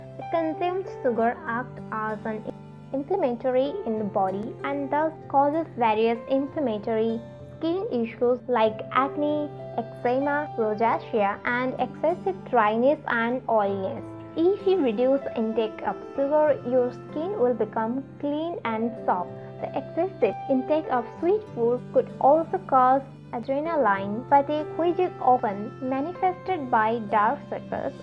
The consumed sugar acts as an inflammatory in the body and thus causes various inflammatory skin issues like acne, eczema, rosacea, and excessive dryness and oiliness. If you reduce intake of sugar, your skin will become clean and soft. The excessive intake of sweet food could also cause adrenaline fatigue, which is often manifested by dark circles